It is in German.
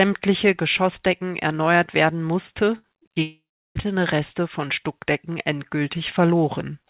sämtliche Geschossdecken erneuert werden musste, erhaltene Reste von Stuckdecken endgültig verloren.